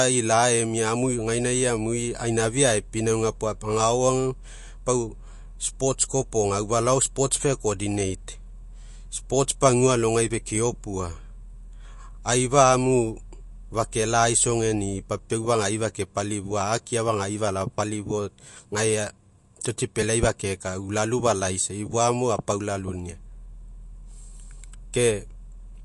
ila'a amia, egainai amui, ainafi aipinauga puo, agaoga pau koa iopoga, aufalao agao pagua alogai eke opua. Aifa amu fakela'a aisogeni, papiau fagai fakepalifua, a'akia fagai falapalifua, gae otsipele fakeka, ulalu falaisa, ifoamo apaulalunia ke